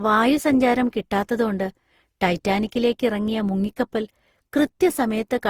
വായുസഞ്ചാരം കിട്ടാത്തതോണ്ട് ടൈറ്റാനിക്കിലേക്ക് ഇറങ്ങിയ മുങ്ങിക്കപ്പൽ കൃത്യസമയത്ത്